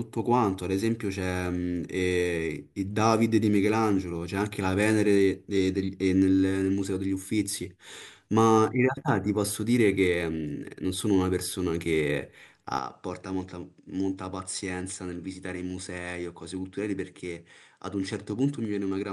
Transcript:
tutto quanto. Ad esempio c'è mm, eh, il Davide di Michelangelo, c'è anche la Venere de- degli- e nel nel Museo degli Uffizi. Ma in realtà ti posso dire che mm, non sono una persona che ah, porta molta, molta pazienza nel visitare i musei o cose culturali perché ad un certo punto mi viene una gran